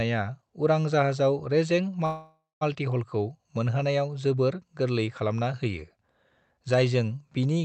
जानाया उरां जाहाजाव रेजें माल्टिहलखौ मोनहोनायाव जोबोर गोरलै खालामना होयो. जायजों बिनि